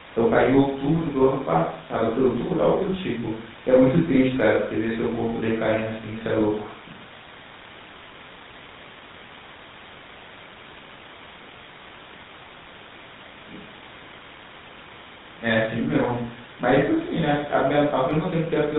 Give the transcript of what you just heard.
Eu parei em outubro do ano passado. Foi outubro? Algo do tipo. É muito triste, cara, pra você ver seu corpo decaindo assim, isso é louco. É assim mesmo. Mas assim, né? a me- Ao mesmo tempo que é a pior